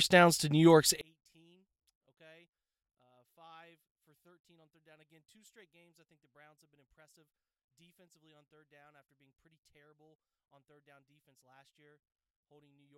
downs to New York's 18. Okay. Uh, five for 13 on third down. Again, two straight games. I think the Browns have been impressive defensively on third down after being pretty terrible on third down defense last year, holding New